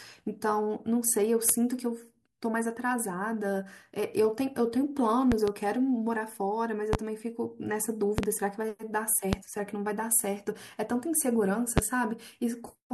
Então, não sei, eu sinto que eu tô mais atrasada. É, Eu tenho, eu tenho planos, eu quero morar fora, mas eu também fico nessa dúvida, será que vai dar certo? Será que não vai dar certo? É tanta insegurança, sabe? E com